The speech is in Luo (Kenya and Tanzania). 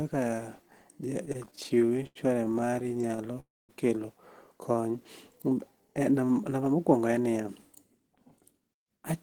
kaka jachiw insurance mari nyalo kelo kony ,namba mokwongo en ni ya,